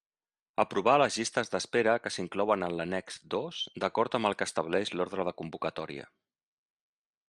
Aprovar les llistes d'espera que s'inclouen en l'Annex dos d'acord amb el que estableix l'ordre de convocatòria.